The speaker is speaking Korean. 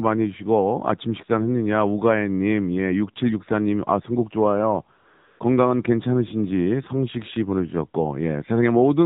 많이 해주시고, 아침 식사는 했느냐, 우가혜님, 예, 6764님, 아, 선곡 좋아요. 건강은 괜찮으신지 성식 씨 보내주셨고, 예, 세상의 모든